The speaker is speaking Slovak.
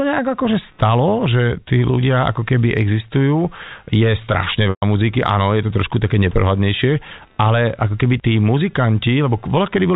nejak akože stalo, že tí ľudia ako keby existujú, je strašne veľa muziky, áno, je to trošku také neprehľadnejšie, ale ako keby tí muzikanti, lebo voľa, kedy boli